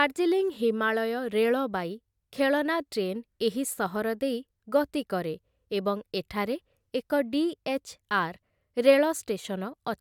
Darjeeling Himalaya railway, ଖେଳନା train ଏହି ସହର ଦେଇ ଗତି କରେ ଏବଂ ଏଠାରେ ଏକ ଡି.ଏଚ୍‌.ଆର୍‌. ରେଳ ଷ୍ଟେସନ